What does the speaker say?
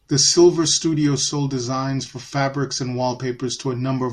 The Silver Studio sold designs for fabrics and wallpapers to a number of